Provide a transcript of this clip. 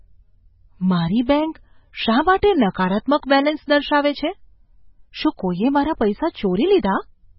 મારી બેંક શા માટે નકારાત્મક બેલેન્સ દર્શાવે છે? શું કોઈએ મારા પૈસા ચોરી લીધા?